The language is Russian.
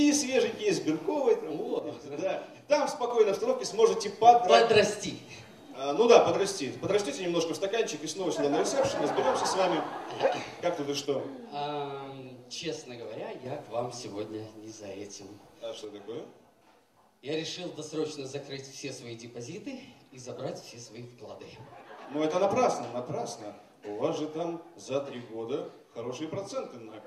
свеженькие, сберковые. Там, да. там в спокойной обстановке сможете подра... подрасти. А, ну да, подрасти. Подрастите немножко в стаканчик и снова сюда на ресепшн, разберемся с вами. Как тут и что? А, честно говоря, я к вам сегодня не за этим. А что такое? Я решил досрочно закрыть все свои депозиты и забрать все свои вклады. Ну это напрасно, напрасно. У вас же там за три года хорошие проценты